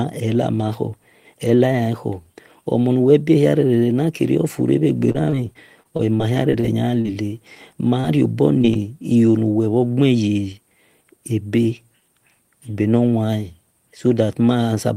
eghiba an khor emon nima bie hiame na kiere ofure bhe gheranmhi oi mahia rere nagha leele mario bor yi ilo nuwel bho gbe ye be ebenowael so that ma gele sabor